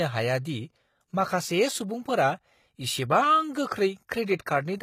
हाया दि माखासे सुबुंफोरा इसेबां गोख्रै क्रेडिट कार्डनि